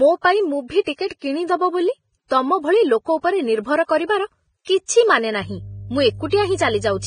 ମୋ' ପାଇଁ movie ticket କିଣିଦବ ବୋଲି ତମ ଭଳି ଲୋକ ଉପରେ ନିର୍ଭର କରିବାର କିଛି ମାନେ ନାହିଁ, ମୁଁ ଏକୁଟିଆ ହିଁ ଚାଲିଯାଉଛି